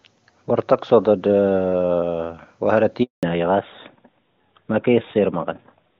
ⵡoⵔⵜⴰⴽⵙoⴷⴰⴷ ⵡⴰⵔⴰⵜⵉⵎⵉⵏⴰ ⵢⴰⵍⴰⵙ, ⵎⴰ' ⴽⴻⵉⵙⵉⵔ ⵎo'ⴰⵏ.